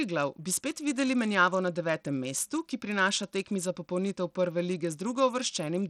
Triglav, bi spet videli menjavo na devetem mestu, ki prinaša tekmi za popolnitev prve lige z drugouvrščenim